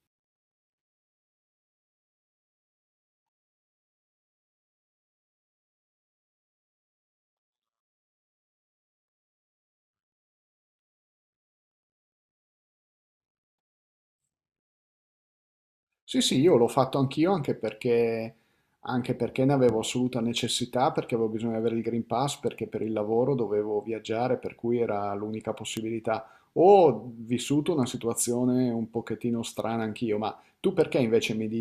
Sì, sì, io l'ho fatto anch'io anche perché, anche perché ne avevo assoluta necessità, perché avevo bisogno di avere il Green Pass, perché per il lavoro dovevo viaggiare, per cui era l'unica possibilità. Ho vissuto una situazione un pochettino strana anch'io, ma tu perché invece mi